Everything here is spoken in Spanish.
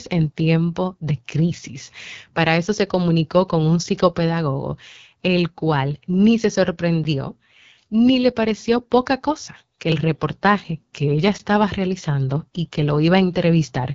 en tiempo de crisis. Para eso se comunicó con un psicopedagogo, el cual ni se sorprendió ni le pareció poca cosa que el reportaje que ella estaba realizando y que lo iba a entrevistar